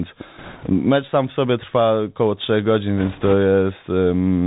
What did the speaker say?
Mecz sam w sobie trwa około 3 godzin, więc to jest,